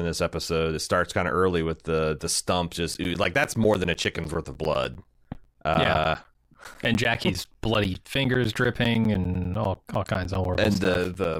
in this episode. It starts kind of early with the the stump just like that's more than a chicken's worth of blood. Uh, yeah and Jackie's bloody fingers dripping and all all kinds of horrible and stuff. the